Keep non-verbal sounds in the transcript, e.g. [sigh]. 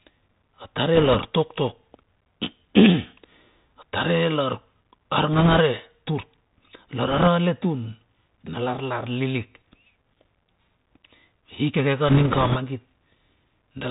a tare lar toktok [noise] a tare lar ar ngangare tur. La lar e tun, na larlar lilik i keke ka ning ka mangit dala